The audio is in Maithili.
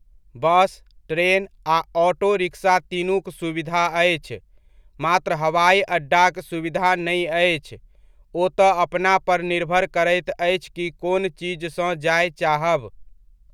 बस, ट्रेन आ ऑटो रिक्शा तीनुक सुविधा अछि, मात्र हवाइ अड्डाक सुविधा नहि अछि, ओ तऽ अपना पर निर्भर करैत अछि कि कोन चीज सँ जाय चाहब।